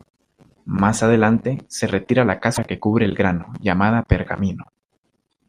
Más adelante, se retira la cáscara que cubre el grano, llamada pergamino.